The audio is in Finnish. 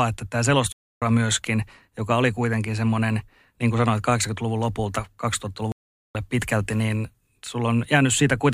että tämä selostusura myöskin, joka oli kuitenkin semmoinen, niin kuin sanoit, 80-luvun lopulta 2000-luvun pitkälti, niin sulla on jäänyt siitä kuitenkin